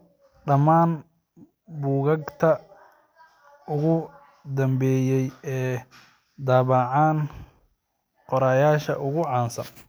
dhammaan buugaagta ugu dambeeyay ee ay daabacaan qorayaasha ugu caansan